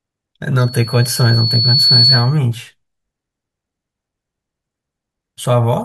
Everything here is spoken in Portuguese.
Não tem condições, não tem condições, realmente. Sua avó?